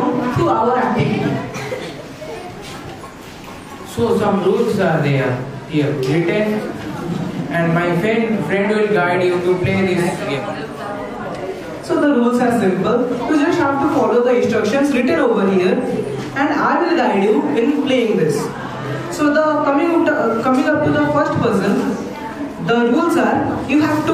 wrong through our activity. So some rules are there here written and my friend, friend will guide you to play this game. So the rules are simple. You just have to follow the instructions written over here and I will guide you in playing this. So the coming, uh, coming up to the first puzzle, the rules are you have to